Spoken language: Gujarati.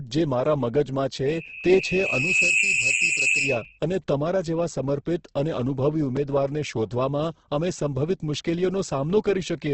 જે મારા મગજમાં છે તે છે અનુસરતી ભરતી પ્રક્રિયા અને તમારા જેવા સમર્પિત અને અનુભવી ઉમેદવારને શોધવામાં અમે સંભવિત મુશ્કેલીઓનો સામનો કરી શકીએ